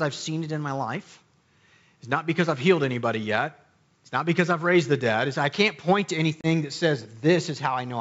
I've seen it in my life, it's not because I've healed anybody yet, it's not because I've raised the dead. It's, I can't point to anything that says this is how I know